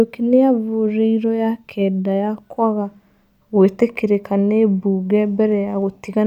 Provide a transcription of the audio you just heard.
nĩ avurĩiro ya kenda ya kwaga gwĩtĩkĩrĩka nĩ mbunge mbere ya gũtigana